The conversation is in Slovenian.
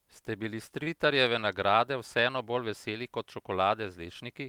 Ste bili Stritarjeve nagrade vseeno bolj veseli kot čokolade z lešniki?